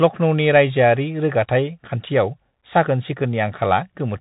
लखनौनि रायजोआरि रोगाथाइ खान्थियाव साखोन-सिखोननि आंखाला